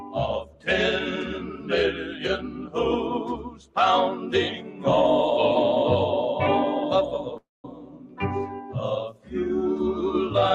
pounding on. A few